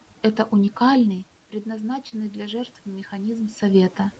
— это уникальный предназначенный для жертв механизм Совета.